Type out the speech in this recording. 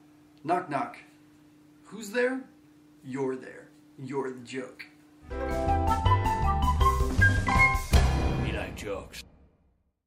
Knock, knock. Who's there? You're there. You're the joke. We like jokes.